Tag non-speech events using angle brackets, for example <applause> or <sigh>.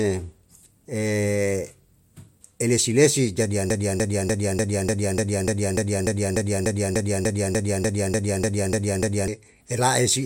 mane <hesitation> e lesi lesi jadi an ela e si